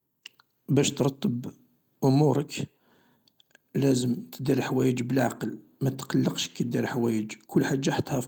باش ترتب أمورك لازم تدير حوايج بلعقل، متتقلقش كي دير حوايج، كل حاجة حطها في